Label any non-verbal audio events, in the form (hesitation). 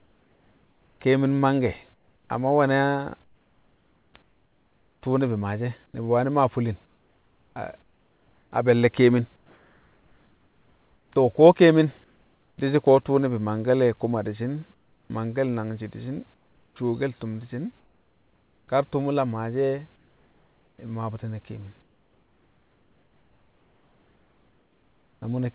keemin mangke̱, amma nwe̱ na (noise) tṵṵ ni̱bi̱ maashi̱ e̱ ni̱bi̱ wani̱ maa fulin (hesitation) a be̱lle̱ keemin. To̱ ko̱ keemin di̱shi̱ ko̱ tṵṵ ni̱bi̱ mangke̱le̱ koma di̱shi̱n, mangke̱le̱ nangji di̱shin, cuwokel tṵm di̱shi̱n. Kar tṵṵ mṵ lam maashi̱ e̱, maa bṵti ma keemin, na mṵ na